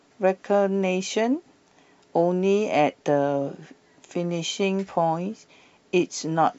recognition only at the finishing point it's not